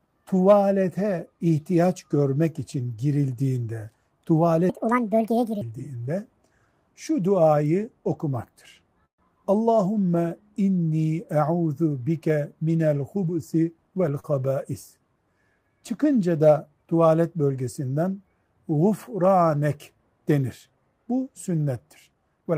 tuvalete ihtiyaç görmek için girildiğinde, tuvalet olan bölgeye girildiğinde şu duayı okumaktır. Allahümme inni e'udhu bike minel hubusi vel habais. Çıkınca da tuvalet bölgesinden gufranek denir. Bu sünnettir.